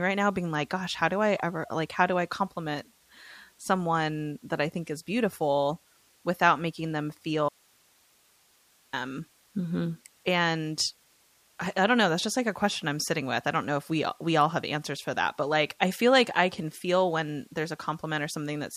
right now being like gosh how do i ever like how do i compliment someone that i think is beautiful without making them feel them mm-hmm. and I, I don't know that's just like a question i'm sitting with i don't know if we we all have answers for that but like i feel like i can feel when there's a compliment or something that's